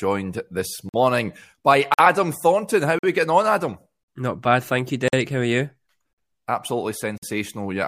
joined this morning by Adam Thornton. How are we getting on, Adam? Not bad, thank you, Derek. How are you? Absolutely sensational. Yeah,